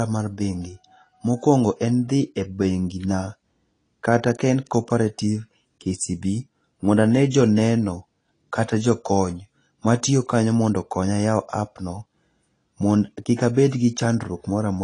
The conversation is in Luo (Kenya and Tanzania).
mar bengi, mokwongo en dhi e bengina, kata ka en Cooperative, KCB ,mondo ane joneno kata jokony matiyo kanyo mondo okonya yawo app no mondo kik abed gi chandruok moro